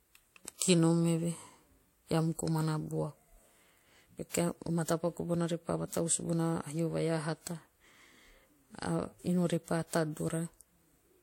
kinom eve eam komana buaku. O kae o matapaku bona repa vatavus bona hio vai a hata. a inu repa tadora.